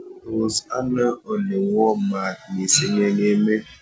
Tos' ano ole woo maat misiing' eng' emet